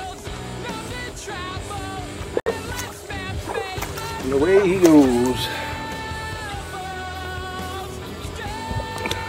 And away he goes.